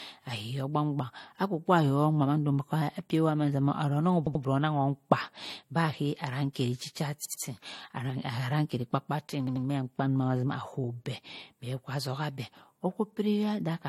ayeh ho gbangban mondo per owa madima onong obro nangho nkpa bah hey arangheri chi cha tin ahey arankeri kpu kpu tin hen kpa wani akoh beh be kwa zoha behokho piri daka